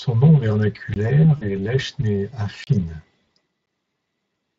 Son nom vernaculaire est læschne affine.